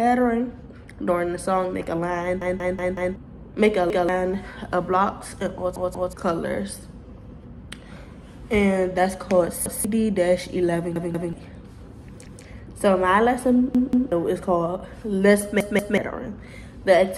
pattern during the song, make a line, make a line of blocks in alternate colors. And that's called CD-11K. So my lesson title is called Let's Make a Pattern. The